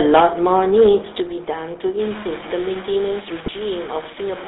lot more needs to be done to improve the maintenance regime of Singapore's